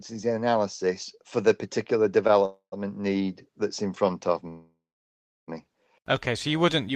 analysis for the particular development need that's in front of me. Okay, so you wouldn't you